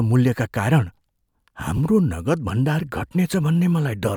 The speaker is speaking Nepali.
मूल्यका कारण हाम्रो नगद भण्डार घट्नेछ भन्ने मलाई डर